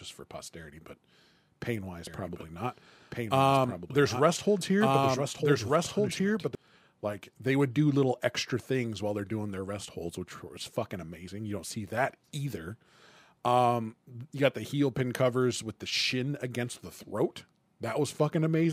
just for posterity, but pain wise, probably not. Um, there's rest holds here, but there's rest holds with punishment. Like they would do little extra things while they're doing their rest holds, which was fucking amazing. You don't see that either. Um, you got the heel pin covers with the shin against the throat. That was fucking amazing.